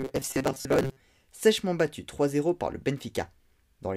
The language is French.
le FC Barcelone, sèchement battu 3-0 par le Benfica. Dans